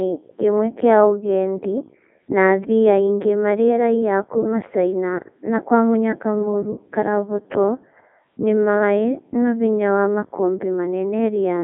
kĩmwe kĩa ũgendi na athii aingĩ marĩ raia a kuma China na kwa mũnyaka mũru karahotwo nĩ maĩ na hinya wa makũmbĩ manene iria-inĩ